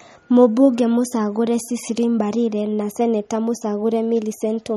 mũmbunge mũcagũre Cecily Mbarire na Seneta mũcagũre Millicent